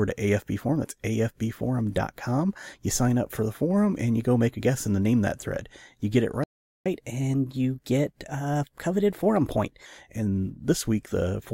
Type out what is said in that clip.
to AFB Forum. That's afbforum.com. You sign up for the forum and you go make a guess in the name that thread. You get it right and you get a coveted forum point. And this week, the